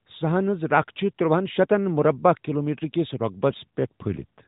سہن ہنز ركھ چھِ ترٛوہن شتن مۄربعہٕ کِلومیٹر کِس رۄقبَس پٮ۪ٹھ پٔھہلِتھ ۔